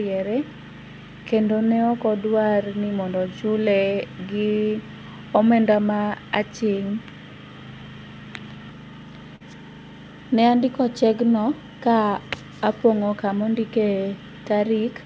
moriere kendo neokodwar ni mondo ochule gi omenda ma aching' .Ne andiko chegno ka apong'o kamondike tarik